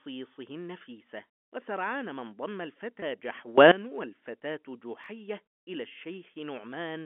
أقاصيصه النفيسة وسرعان ما انضم الفتى جحوان والفتاة جحية إلى الشيخ نعمان